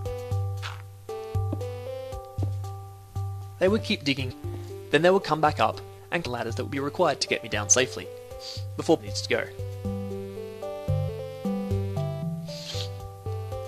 They would keep digging Then they would come back up and and ladders that would be required to get me down safely, before needed to go.